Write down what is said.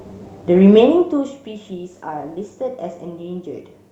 the remaining two species are listed as endangered